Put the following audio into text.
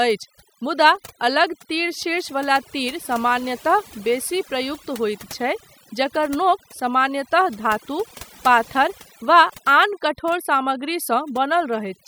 अछि मुदा अलग तीरशीर्ष वला तीर सामान्यतः बेसी प्रयुक्त होइत छै जकर नोक सामान्यतः धातु, पाथर वा आन कठोर सामग्रीसँ बनल रहैत